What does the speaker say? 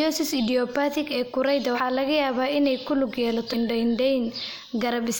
idiopathic ee kurayda waxa laga yaabaa inay ku lug yeelato indho-indhayn, garab